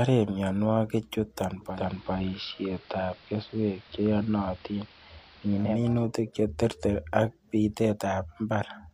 mionwokikchuton boisietab keswek cheyonotin, minetab minutik cheterter ak bitetab mbar.